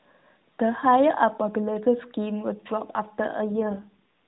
the higher unpopular the scheme was dropped after A year